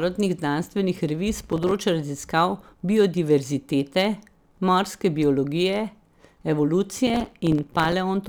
mednarodnih znanstvenih revij s področja raziskav biodiverzitete, morske biologije, evolucije in